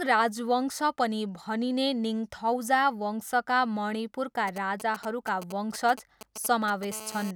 राजवंश पनि भनिने निङथौजा वंशमा मणिपुरका राजाहरूका वंशज समावेश छन्।